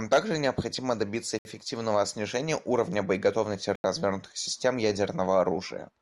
Нам также необходимо добиться эффективного снижения уровня боеготовности развернутых систем ядерного оружия.